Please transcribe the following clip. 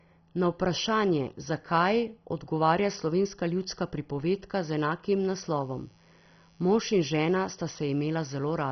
Na vprašanje, zakaj, odgovarja slovenska ljudska pripovedka z enakim naslovom: 'Mož in žena sta se imela zelo